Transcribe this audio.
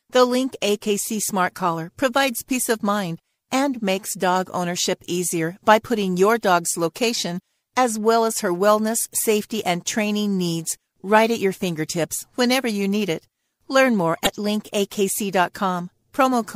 The Link AKC Smart Collar provides peace of mind and makes dog ownership easier by putting your dog's location as well as her wellness, safety, and training needs right at your fingertips whenever you need it. Learn more at linkakc.com promo